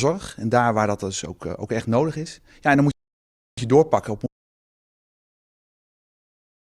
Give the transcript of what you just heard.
zorg. En daar waar dat dus ook, ook echt nodig is. Ja, en dan moet je doorpakken op het